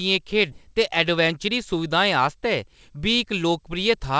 दियें खेढें ते एडवेंचरी सुविधाएं आस्तै बी इक लोकप्रिय थाह्‌र